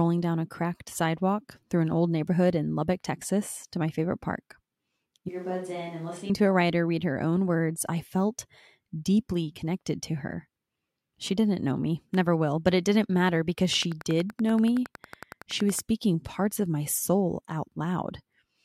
strolling down a cracked sidewalk through an old neighborhood in Lubbock, Texas, to my favorite park. Earbuds in and listening to a writer read her own words, I felt deeply connected to her. She didn't know me, never will, but it didn't matter because she did know me. She was speaking parts of my soul out loud.